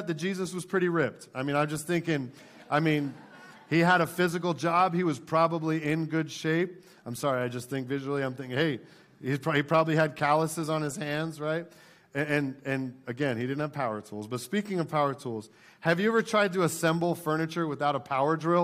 that Jesus was pretty ripped. I mean, I'm just thinking, I mean, he had a physical job. He was probably in good shape. I'm sorry, I just think visually, I'm thinking, hey, he probably had calluses on his hands, right? And, and, and again, he didn't have power tools. But speaking of power tools, have you ever tried to assemble furniture without a power drill?